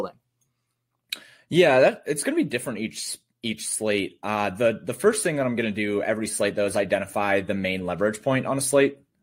Yeah, that it's going to be different each each slate. Uh, the the first thing that I'm going to do every slate though is identify the main leverage point on a slate,